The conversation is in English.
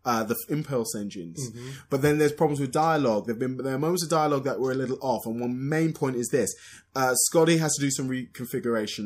uh, the impulse engines. Mm-hmm. But then there's problems with dialogue. There've been there are moments of dialogue that were a little off. And one main point is this: uh, Scotty has to do some reconfigurations.